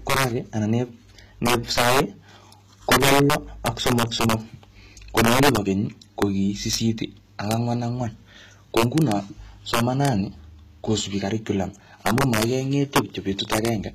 koraki anan nep-nep sahii, kobo lo ak somok-somok. Ko no kibo keny, ko ki sisit ak angwan-angwan. Ko nguno somanat nii kosubi curriculum. Amu makoi kengetio kityo betut agenge